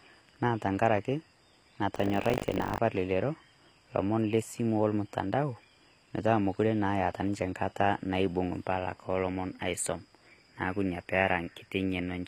, naa tang'araki natonyorratie naapa lelero lomon le simu o lmtandao metaa meikoree naa eeta ninchee nkaata naibung' mpaalak olomon aisom. Naaku nia pee era nkitii nge'eno